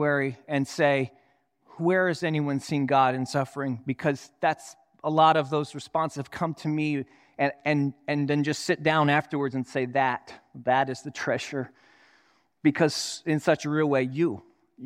and say, where has anyone seen God in suffering? Because that's a lot of those responses have come to me and, and, and then just sit down afterwards and say that that is the treasure because in such a real way you